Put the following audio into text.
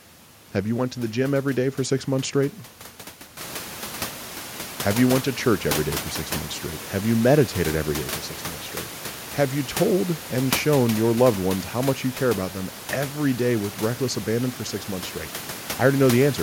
Have you went to the gym every day for 6 months straight? Have you went to church every day for 6 months straight? Have you meditated every day for 6 months straight? Have you told and shown your loved ones how much you care about them every day with reckless abandon for 6 months straight? I already know the answer.